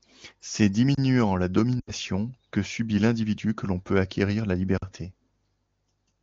C'est diminuant la domination que subit l'individu que l'on peut acquérir la liberté.